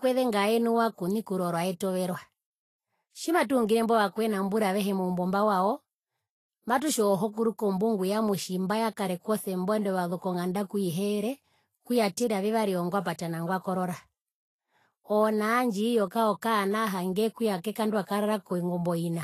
ngaenuwa kuni kurooro aetoverwa, tjimatuhungire imbo vakuenambura avehe moumbomba wao matutja oohokuru kombungu yamutjimba yakarekwa osemba ondovazu konganda kwiheere kuyatira vivari oongwapata na ngwakorora onaa ndjiiyo kaanaa hange kuyakekandwa akarara kongombe oina,